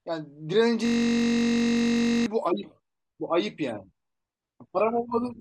yani direneceğim bu ayıp. Bu ayıp yani. Param olmadığı